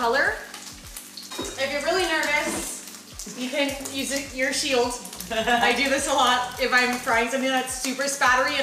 color. If you're really nervous, you can use it, your shield. I do this a lot if I'm frying something that's super spattery and